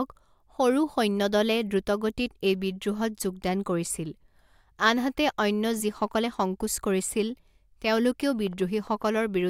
সৰু সৈন্য দলে দ্ৰুতগতিত এই বিদ্ৰোহত যোগদান কৰিছিল, আনহাতে অন্য যিসকলে সংকোচ কৰিছিল তেওঁলোকেও বিদ্ৰোহীসকলৰ